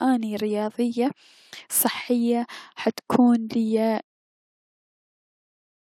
اني رياضية، صحية حتكون ليا قوة المشي